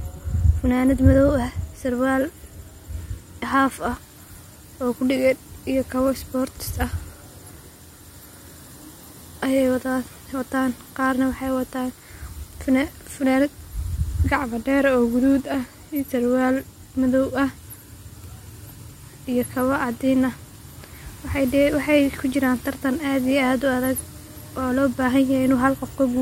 fanaanad madoob iyo surwaal haaf ah, ayeey wataan, qaar na waxeey wataan fananad gacmo deer ah oo gaduud ah, iyo surwaal madoob iyo kabo cadiin ah, waxeey kujiraan tartan aad iyo aad u adag, oo loo bahan yahay hal qof inuu